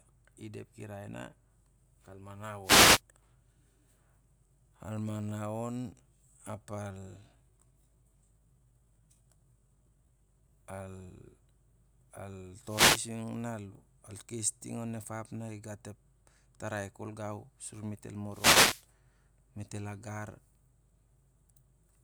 Ep kirai na al manau on ap al, al, al, tohi sar alkes ting igat ep ao na tarai kol gau sur met el mord, met el langar,